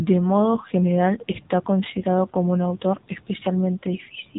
De modo general, está considerado como un autor especialmente difícil.